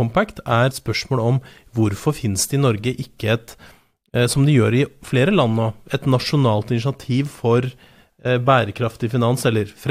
Compact, er spørsmålet om hvorfor finnes det i Norge ikke et Eh, som de gjør i flere land nå, et nasjonalt initiativ for eh, bærekraftig finans, eller